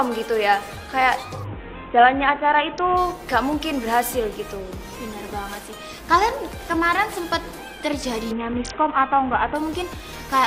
gitu ya. Kayak jalannya acara itu nggak mungkin berhasil gitu. Benar banget sih. Kalian kemarin sempet terjadinya miskom atau enggak atau mungkin kayak